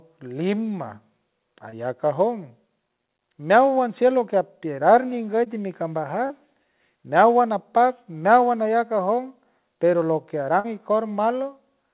liman alla cajón, meowan cielo que apierar nguy micanmajar meowan apat meowan aya cajon pero lo que haran en forma malo